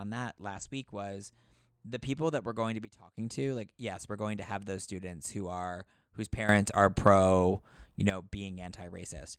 that last week was the people that we're going to be talking to, like, yes, we're going to have those students who are whose parents are pro, you know, being anti-racist.